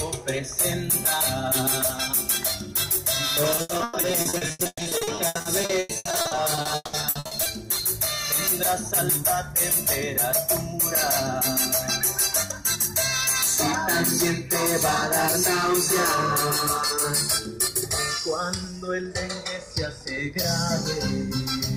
presenta. de cuerpo y de cabeza. Tendrás alta temperatura. Si también te va a dar náuseas. Cuando el dengue se hace grave,